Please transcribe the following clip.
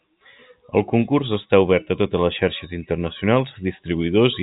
El Concurs està obert a totes les xarxes internacionals, distribuïdors